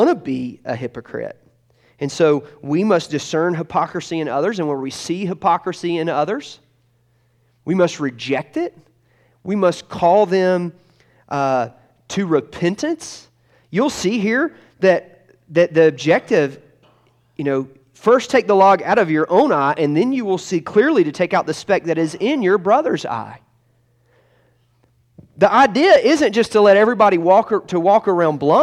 to be a hypocrite. And so we must discern hypocrisy in others, and where we see hypocrisy in others, we must reject it. We must call them uh, to repentance. You'll see here that, that the objective, you know, First, take the log out of your own eye, and then you will see clearly to take out the speck that is in your brother's eye. The idea isn't just to let everybody walk to walk around blind